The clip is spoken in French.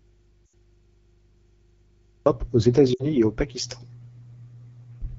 Europe, aux États-Unis et au Pakistan.